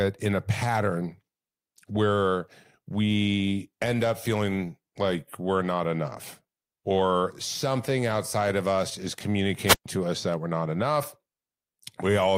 get in a pattern where we end up feeling like we're not enough or something outside of us is communicating to us that we're not enough we all